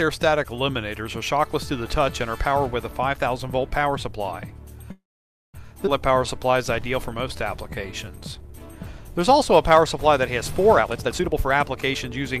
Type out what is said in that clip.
static eliminators are shockless to the touch and are powered with a 5000 volt power supply. The outlet power supply is ideal for most applications. There's also a power supply that has four outlets that's suitable for applications using